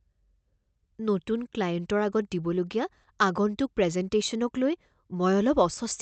নতুন ক্লায়েণ্টৰ আগত দিবলগীয়া আগন্তুক প্ৰেজেনটেশ্যনক লৈ মই অলপ অস্বস্তি